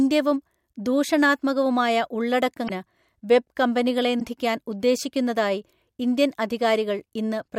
നിന്ദ്യവും ദൂഷണാത്മകവുമായ ഉള്ളടക്കങ്ങൾ വെബ് കമ്പനികളെ നിർബന്ധിക്കാന്‍ ഉദ്ദേശിക്കുന്നതായി ഇന്ത്യൻ അധികാരികൾ ഇന്ന്